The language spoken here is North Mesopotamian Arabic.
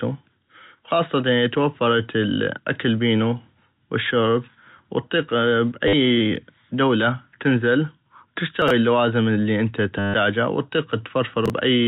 خاصة اذا توفرت الاكل بينو والشرب واطيق باي دولة تنزل وتشتغي اللوازم الي انت تحتاجا واطيق تفرفر ب اي